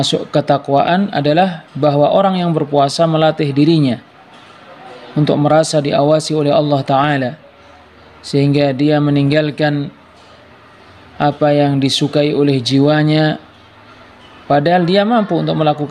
termasuk ketakwaan adalah bahwa orang yang berpuasa melatih dirinya untuk merasa diawasi oleh Allah Ta'ala sehingga dia meninggalkan apa yang disukai oleh jiwanya padahal dia mampu untuk